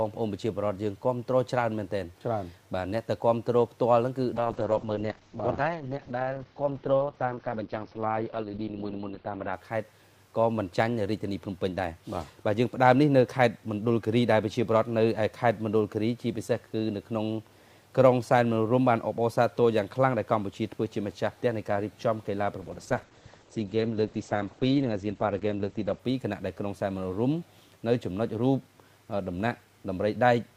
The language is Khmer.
ងប្អូនប្រជាពលរដ្ឋយើងគ្រប់គ្រងច្រើនមែនទែនច្រើនបាទអ្នកទៅគ្រប់គ្រងផ្ទាល់ហ្នឹងគឺដល់ទៅរាប់ម៉ឺនអ្នកប៉ុន្តែអ្នកដែលគ្រប់គ្រងតាមការបញ្ចាំងស្លាយ LED នីមួយៗនៅតាមបណ្ដាខេត្តក៏មិនចាញ់រាជធានីភ្នំពេញដែរបាទយើងផ្ដើមនេះនៅខេត្តមណ្ឌលគិរីដែលប្រជាពលរដ្ឋនៅឯខេត្តមណ្ឌលគិរីជាពិសេសគឺនៅក្នុងក្រុងសែនមនោរមបានអបអរសាទរយ៉ាងខ្លាំងដែលកម្ពុជាធ្វើជាម្ចាស់ផ្ទះនៃការរៀបចំកីឡាប្រវត្តិសាស្ត្រ SEA Games លើកទី32និង ASEAN Para Games លើកទី12ខណៈដែលក្រុងសែមរំនៅចំណុចរូបដំណាក់ដំរីដែក